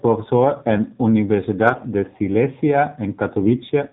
profesor en Universidad de Silesia en Katowice,